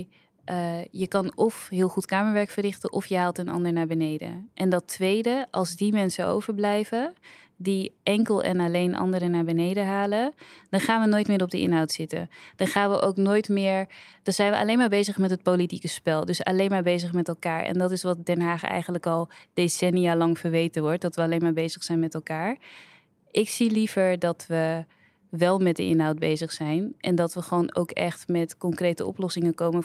eh, je kan of heel goed kamerwerk verrichten, of je haalt een ander naar beneden. En dat tweede, als die mensen overblijven, die enkel en alleen anderen naar beneden halen, dan gaan we nooit meer op de inhoud zitten. Dan gaan we ook nooit meer. Dan zijn we alleen maar bezig met het politieke spel. Dus alleen maar bezig met elkaar. En dat is wat Den Haag eigenlijk al decennia lang verweten wordt: dat we alleen maar bezig zijn met elkaar. Ik zie liever dat we wel met de inhoud bezig zijn. En dat we gewoon ook echt met concrete oplossingen komen